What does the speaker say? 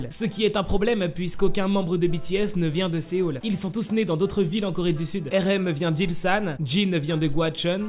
Ce qui est un problème puisqu'aucun membre de BTS ne vient de Séoul. Ils sont tous nés dans d'autres villes en Corée du Sud. RM vient d'Ilsan, Jin vient de Gwacheon,